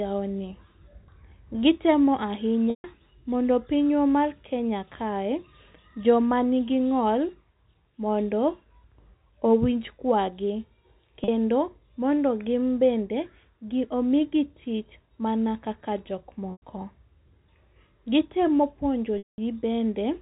ni. Gitemo ahinya mondo piny wa mar Kenya kae joma nigi ng'ol mondo owinj kwa gi kendo mondo gin bende omigi tich mana kaka jok moko. Gitemo puonjo gi bende